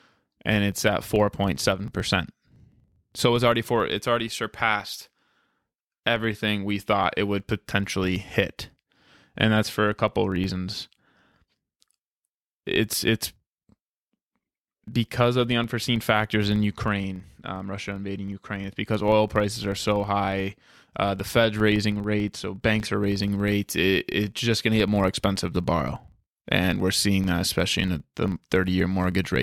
and it's at 4.7%. So it's already for it's already surpassed everything we thought it would potentially hit. And that's for a couple reasons it's it's because of the unforeseen factors in Ukraine, um, Russia invading Ukraine. It's because oil prices are so high, uh, the Fed's raising rates, so banks are raising rates. It, it's just going to get more expensive to borrow, and we're seeing that especially in the thirty-year mortgage rate